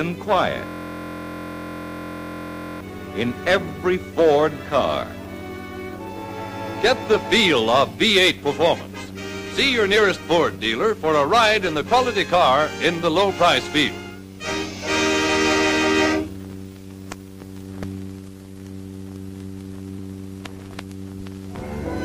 and quiet, in every Ford car. Get the feel of V8 performance. See your nearest Ford dealer for a ride in the quality car in the low price field.